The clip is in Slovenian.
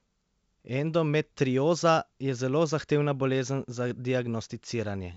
Endometrioza je zelo zahtevna bolezen za diagnosticiranje.